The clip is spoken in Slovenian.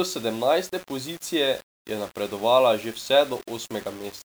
sedemnajste pozicije je napredovala že vse do osmega mesta.